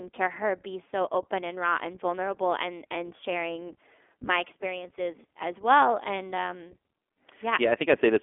to her be so open and raw and vulnerable and and sharing my experiences as well and um yeah. Yeah, I think I say this